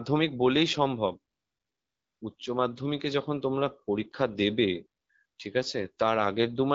মাধ্যমিক বলেই সম্ভব উচ্চ মাধ্যমিকে যখন তোমরা পরীক্ষা দেবে ঠিক আছে তার আগের দু